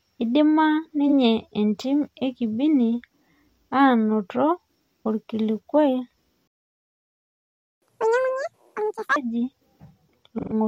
Eidima ninje entim ekibini anoto orkilikuai loinyang'unyie ormuchesaji oong'or